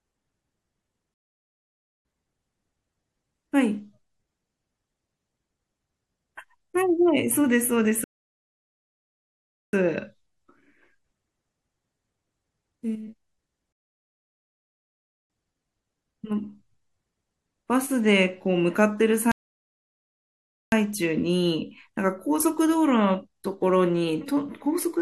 はい。はい、はい、そうです、そうです。で、あのバスでこう向かってる最中に、なんか高速道路のところに、と、高速